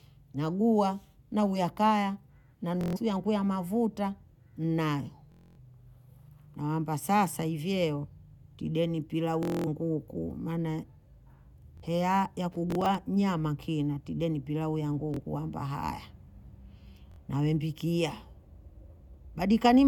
Na guwa. Na uyakaya. Na nusu yangu ya mavuta. Naye. Na wamba sasa. Ivieyo. Tideni pilau nguku. Mana hea ya kugua nyama kina. Tideni pilau ya nguku. Wamba haya. Na wembikia. Badika ni